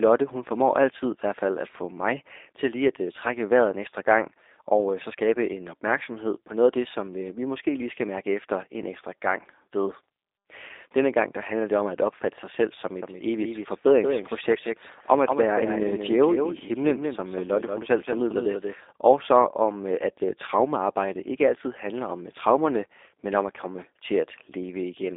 Lotte hun formår altid, i hvert fald at få mig, til lige at øh, trække vejret en ekstra gang, og øh, så skabe en opmærksomhed på noget af det, som vi måske lige skal mærke efter en ekstra gang ved. Denne gang der handler det om at opfatte sig selv som et evigt forbedringsprojekt, om at være en djævel i himlen, som Lotte hun selv formidler det, og så om at traumearbejde ikke altid handler om traumerne, men om at komme til at leve igen.